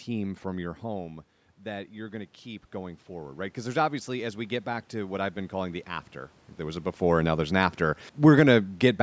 team from your home that you're going to keep going forward, right? Because there's obviously, as we get back to what I've been calling the after, there was a before and now there's an after, we're going to get